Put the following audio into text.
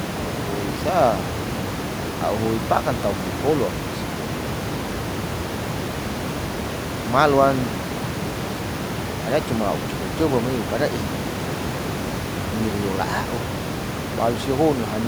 au huwoisa, a'u huwoi pakan taumaluholu amesi maloan para cuma a'u coba-coba me pada'eh nireola a'u malosihon